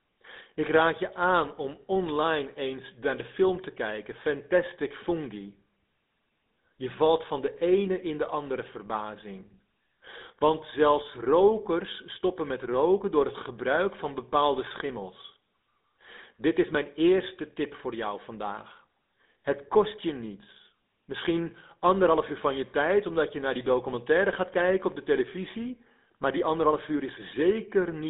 Ik raad je aan om online eens naar de film te kijken, Fantastic Fungi. Je valt van de ene in de andere verbazing. Want zelfs rokers stoppen met roken door het gebruik van bepaalde schimmels. Dit is mijn eerste tip voor jou vandaag. Het kost je niets. Misschien anderhalf uur van je tijd, omdat je naar die documentaire gaat kijken op de televisie, maar die anderhalf uur is zeker niet